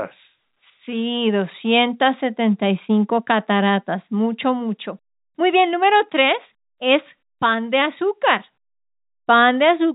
Sí, 275 cataratas, mucho, mucho. Muy bien, número 3 es pan de azúcar. Pan de azúcar